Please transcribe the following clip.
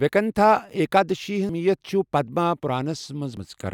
ویکنتھا ایکادشی ہنٛز اہمیت چھِ پدما پُرانا ہَس منٛز آمٕژ